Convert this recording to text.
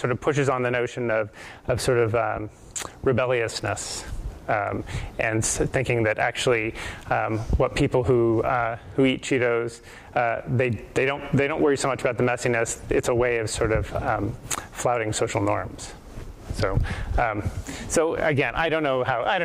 sort of pushes on the notion of of sort of um, rebelliousness um, and thinking that actually um, what people who uh, who eat Cheetos uh, they they don't they don't worry so much about the messiness. It's a way of sort of um, flouting social norms. So um, so again, I don't know how I don't